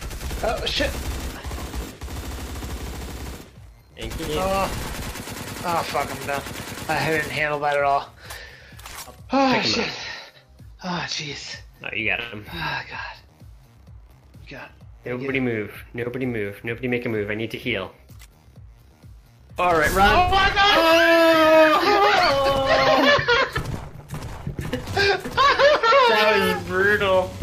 Oh shit. Thank you. Oh. oh fuck, I'm done. I didn't handle that at all. Oh Pick shit. Oh jeez. Oh, you got him. Oh god. You got him. Nobody move. Nobody move. Nobody make a move. I need to heal. All right, run. Oh my god! Oh! that was brutal.